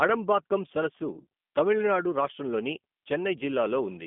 అడంబాక్కం సరస్సు తమిళనాడు రాష్ట్రంలోని చెన్నై జిల్లాలో ఉంది.